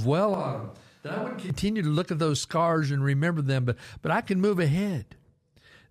dwell on them, that I wouldn't continue to look at those scars and remember them, but, but I can move ahead.